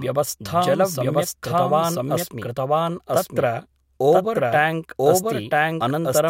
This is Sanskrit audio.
जलव्यवस्थां सम्यक्‌ कृतवान् अस्मि तत्र ओवर् ट्याङ्क् अस्ति